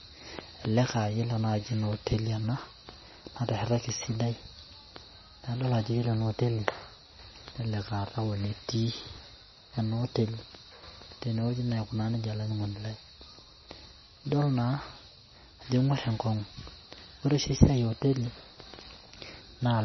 elelek oteli ena, nateshetaki esidai. nadol ajo iyiolo ena otelei melelek aa taon etii. ena oteli aikata nejia olaininingoni lai. idol naa ajo enguar enkongu iyiolo oshi esiai e oteli. naa